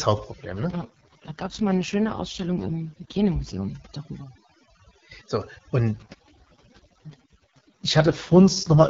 Hauptproblem. Ne? Ja, da gab es mal eine schöne Ausstellung im Hygienemuseum darüber. So, und ich hatte vorhin nochmal